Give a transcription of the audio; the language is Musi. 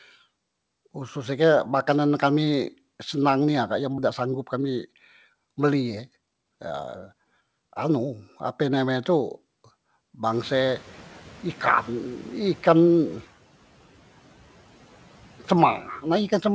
khususnye kak makanan kami senang nian yang bang dak sanggop kami beli ye anu ape namenye tu bangse ikan, ikan sema nah ikan